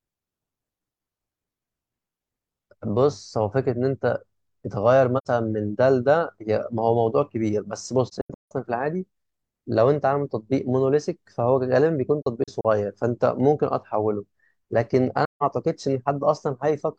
بص هو فكرة إن أنت تتغير مثلا من ده لده هي ما هو موضوع كبير بس بص أنت أصلا في العادي لو أنت عامل تطبيق مونوليثيك فهو غالبا بيكون تطبيق صغير فأنت ممكن أه تحوله لكن أنا أعتقدش إن حد أصلا هيفكر